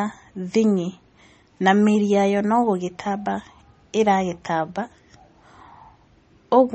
thing'i, na mĩri yayo nogũgĩtamba iragĩtamba, ũguo